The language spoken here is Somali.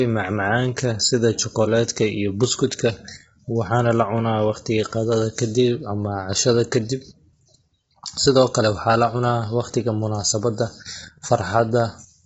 macmacaank sida chocolate ka iyo buskudka waxaana la cunaa watiga qadada kadib ama cashada kadib .Sidoo kle waxaa la cunaa waqtiga munaasabada farxada,